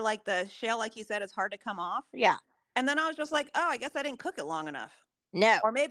like the shell, like you said, is hard to come off. Yeah. And then I was just like, oh, I guess I didn't cook it long enough. No. Or maybe